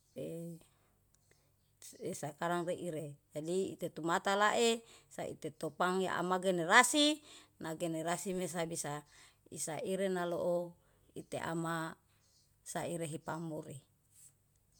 e sakarang reire jadi itetumata lae saite tupang ya ama generasi na generasi mesa bisa saire naloo ite ama saire himpamuri.